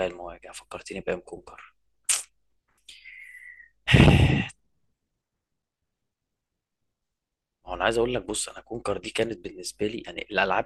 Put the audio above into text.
المواجع فكرتني بايام كونكر هو انا عايز اقول لك بص انا كونكر دي كانت بالنسبه لي يعني الالعاب